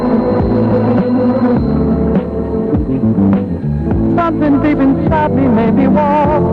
deep inside me made me walk